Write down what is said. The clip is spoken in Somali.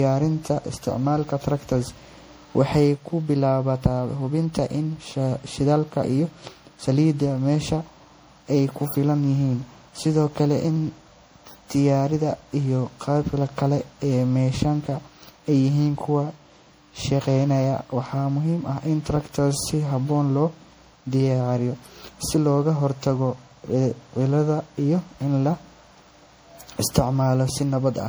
Diyaarinta isticmaalka tractor waxay ku bilaabantaa hubinta in shidaalka iyo saliidda mashiinka ay ku filan yihiin, sidoo kale in taayirrada iyo qaybaha kale ee mashiinka ay yihiin kuwo shaqeynaya. Waxaa muhiim ah in tractor si habboon loo dayactiro si looga hortago cilado iyo in la isticmaalo si nabad ah.